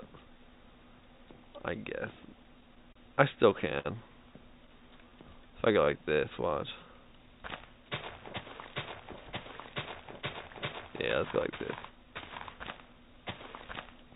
I guess I still can. If I go like this, watch. Yeah, let's go like this.